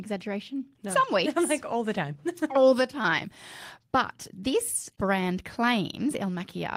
exaggeration? No. Some weeks. like all the time. all the time. But this brand claims, Il Makiage,